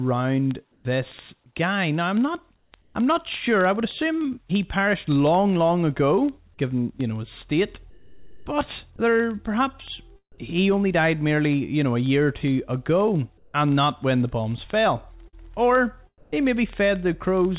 around this guy. Now, I'm not. I'm not sure. I would assume he perished long, long ago, given you know his state. But there, perhaps he only died merely you know a year or two ago and not when the bombs fell. Or he maybe fed the crows and they're